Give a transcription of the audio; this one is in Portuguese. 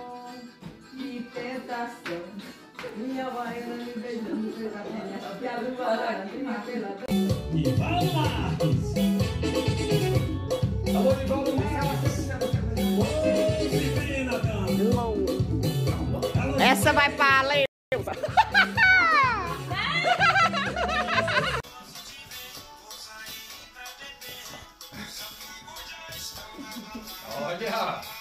Que tentação! Minha baiana me beijando pela penha, e a lua vamos pela penha. E vamos lá! Alô, Nivaldo, essa vai para a Leusa. Olha!